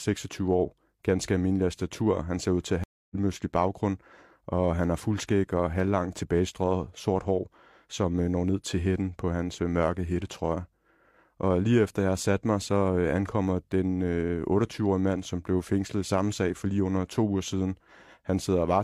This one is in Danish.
26 år, ganske almindelig statur. Han ser ud til at mellemøstlig baggrund, og han har fuldskæg og halvlangt tilbagestrøget sort hår, som øh, når ned til hætten på hans øh, mørke hættetrøje. Og lige efter jeg har sat mig, så øh, ankommer den 28-årige mand, som blev fængslet i samme sag for lige under to uger siden. Han sidder